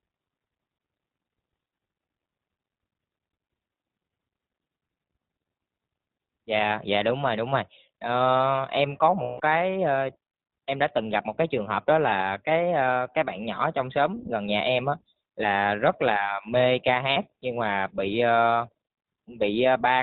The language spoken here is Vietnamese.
Dạ, dạ đúng rồi, đúng rồi. Ờ, em có một cái ờ, em đã từng gặp một cái trường hợp đó là cái ờ, cái bạn nhỏ trong xóm gần nhà em á là rất là mê ca hát nhưng mà bị ờ, bị à, ba